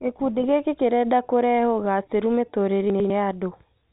Gĩkundi gĩki kĩrenda kũrehe ũgacĩru mĩtũrĩre-inĩya andũ